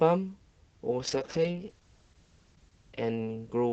Osteocare and